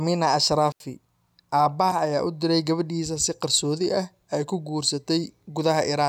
Romina Ashrafi: Aabaha ayaa u dilay gabadhiisa si qarsoodi ah 'ay ku guursatay' gudaha Iran